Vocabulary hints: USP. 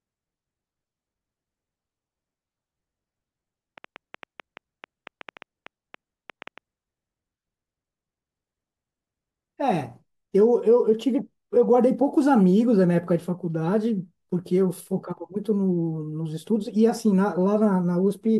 É, eu, eu, eu tive, eu guardei poucos amigos na minha época de faculdade, porque eu focava muito no, nos estudos, e assim, na- lá na, na USP,